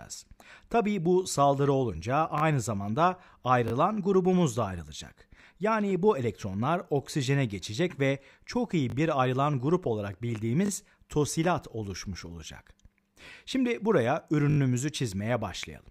Tabii bu saldırı olunca aynı zamanda ayrılan grubumuz da ayrılacak. Yani bu elektronlar oksijene geçecek ve çok iyi bir ayrılan grup olarak bildiğimiz tosilat oluşmuş olacak. Şimdi buraya ürünümüzü çizmeye başlayalım.